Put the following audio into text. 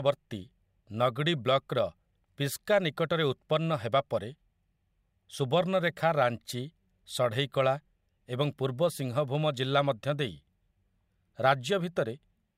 ନିକଟବର୍ତ୍ତୀ ନଗ୍‌ଡ଼ି ବ୍ଲକର ପିସ୍କା ନିକଟରେ ଉତ୍ପନ୍ନ ହେବା ପରେ, ସୁବର୍ଣ୍ଣରେଖା ରାଞ୍ଚି, ସଢ଼େଇକଳା ଏବଂ ପୂର୍ବ ସିଂହଭୂମ ଜିଲ୍ଲା ମଧ୍ୟ ଦେଇ ରାଜ୍ୟ ଭିତରେ